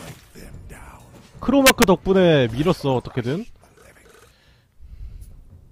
크로마크 덕분에 밀었어 어떻게든